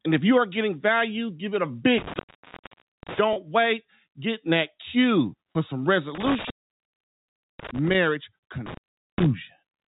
And if you are getting value, give it a big Don't wait. Get that cue for some resolution marriage confusion.